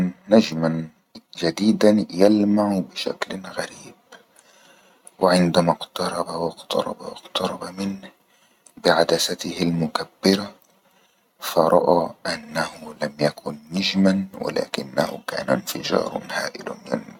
نجمن جديدن يلمع بشكل غريب وعندما اقترب واقترب واقترب منه بعدسته المكبره فرأى انه لم يكن نجما ولكنه كتن كان انفجار هائل ينبع